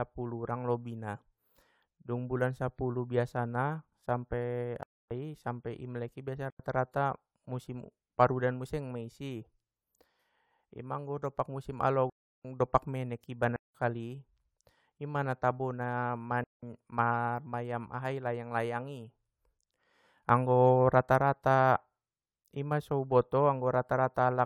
sappulu urang lobina, dung bulan sappulu biasana sampe ahai sampe imlek i biasana rata rata musim parudan muse meing i isi. Ima anggo dompak musim alogo dompak menek iba nasakali?, ima na tabona man- marmayam ahai layang layangi. Anggo rata rata i ma so uboto anggo rata rata alak